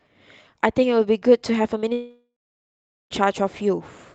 I think it will be good to have a minister charge of youth